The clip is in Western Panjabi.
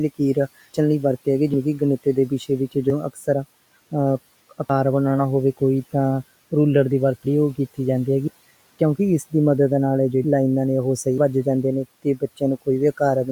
لکیراں کھچن نوں ورتوں جاندے نے، گنیت وچ جدو آکار بنانا ہووے کوئی تا رولر دی ورتوں جیہڑی کتی جاوے گی۔ کیونجے اس دی مدد نال جیہڑیاں لائیناں صحیح ہو جاندیاں، جس نال لکیر کھچن تے آکار